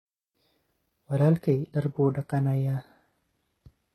Walalkey dhaar buu dhaganaya.